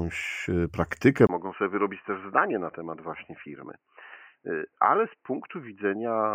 jakąś e, praktykę, mogą sobie wyrobić też zdanie na temat właśnie firmy. E, ale z punktu widzenia